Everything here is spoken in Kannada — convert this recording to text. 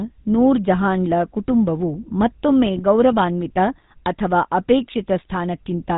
ನೂರ್ ಜಹಾನ್‌ಳ ಕುಟುಂಬವು ಮತ್ತೊಮ್ಮೆ ಗೌರವಾನ್ವಿತ ಅಥವಾ ಅಪೇಕ್ಷಿತ ಸ್ಥಾನಕ್ಕಿಂತ